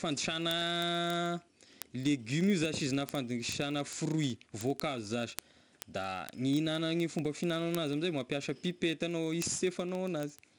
fandisagna legioma io zashy izy na fandisagna fruit voankazo zashy, da ny hihignana ny fomba fihignana azy amizay mampiasa pipety agnao hisesefagnao anazy.